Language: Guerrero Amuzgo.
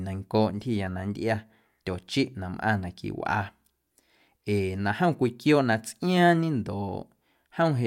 tineiⁿncooꞌ ntyjiya na nntꞌia tyochiꞌ na mꞌaⁿ naquiiꞌ wꞌaa ee na jom cwii quiooꞌ na tsꞌiaaⁿñe ndoꞌ jom jeꞌ